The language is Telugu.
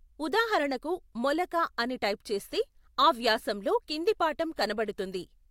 ఉదాహరణకు మొలక అని టైపు చేస్తే ఆ వ్యాసంలో కింది పాఠం కనపడుతుంది.